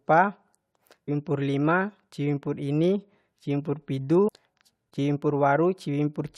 upa mpur lima ciwi mpur ini ciwi mpur pidu ciwi mpur waru ciwi mpur